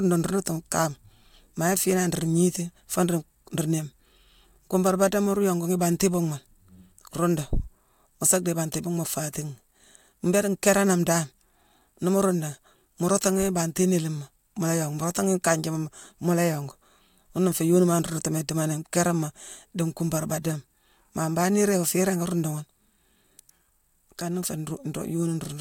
ruundu nruudutu kaama. Maa yick fiinangh nruu gniiti foo nruu niimme. Kumbarbaadama mur yo. gu ghi ibanti buunghma lé, ruundu, mu sa dhéye ibanti ibuunghma faatine ghi. Mbéélé nkééréname dan nii mu ruundu ghi, mu roogta ghi ibanti inééliima, mu la yongu. Mu roogta ghi ikanjiima, mu la yongu. Ghuna nféé yoonimane nruundutuma idiimo nkéérama dii nkuumbarbaadama. Maa mbangh niirone iwoo féérane kaa ruundu ghune. Nkana nféé nroog yooni nruu